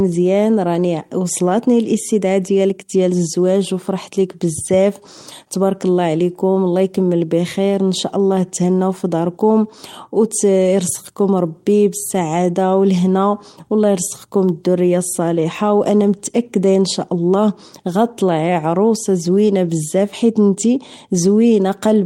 مزيان راني وصلاتني الاستدعا ديالك ديال الزواج و فرحت ليك بزاف تبارك الله عليكم الله اكمل بخير ان شاء الله تهناو فداركم و يرزقكم ربي بالسعادة و الهنا والله ارزقكم الدرية الصالحة وانا متأكدة ان شاء الله غطلعي عروسة زوينة بزاف حيت نتي زوينة قلبا